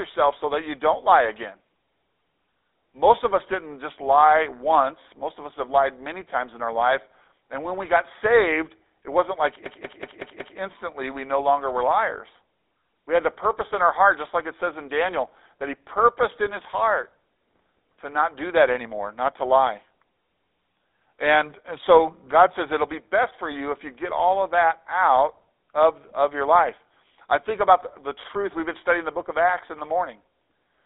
yourself so that you don't lie again. Most of us didn't just lie once, most of us have lied many times in our life. And when we got saved, it wasn't like instantly we no longer were liars. We had to purpose in our heart, just like it says in Daniel, that he purposed in his heart to not do that anymore, not to lie. And, and so God says it'll be best for you if you get all of that out of, of your life. I think about the truth. We've been studying the book of Acts in the morning.